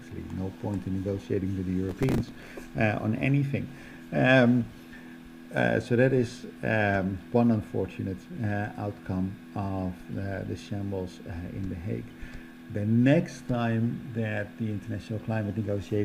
actually no point in negotiating with the Europeans uh, on anything. Um, uh, so that is um, one unfortunate uh, outcome of uh, the shambles uh, in The Hague the next time that the international climate negotiators